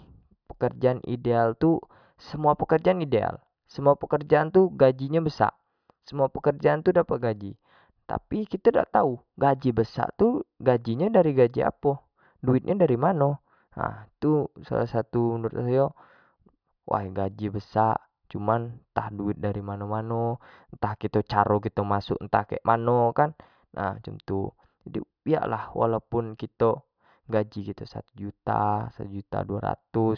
semuo pkerejaan ideal, semua pekerjaan tu gaji nyo besak, semuo pekerjaan tu dapat gaji, tapi kito dak tau gaji besak tu gaji nyo dari gaji apo, duit nyo dari mano, ha itu salah satu menurut sayo, way gaji besak cuman ntah duit dari mano-mano, ntah caro kito masuk ntah cam mano kan, nah cam itu, biak lah meskipun gaji kito satu juta, sejuat duo ratus,